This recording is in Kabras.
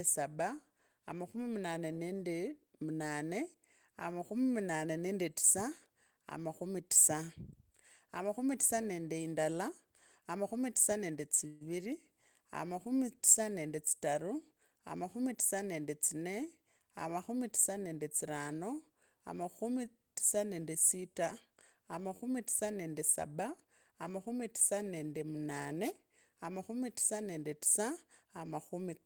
saba, amakhumi munane nende munane, amakhumi munane nende tisa, amakhumi tisa, amakhumi tisa nende ndala, amakhumi tisa nende tsiviri, amakhumi tisa nende tsitaru, amakhumi tisa nende tsinne, amakhumi tisa nende tsirano, amakhumi tisa nende sita, amakhumi tisa nende saba, amakhumi tisa nende munane, amakhumi tisa nende tisa, amakhumi